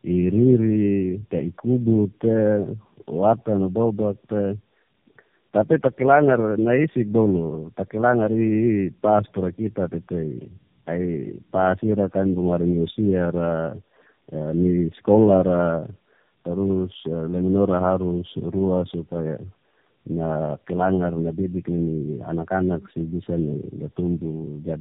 i riri, te i kubut te watan na bobak te, tapi takilangar nai isi boluk takilangar i pas tura kita te tei. a i pas irakan bo mari ni usia ra, ni sikola ra, tarus laminora harus ruas supaya na kelangar na didik nini anak anak si bisa nai da tumbu